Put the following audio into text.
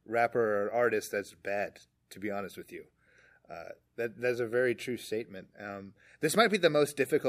rapper or artist that's bad. To be honest with you, uh, that that's a very true statement. Um, this might be the most difficult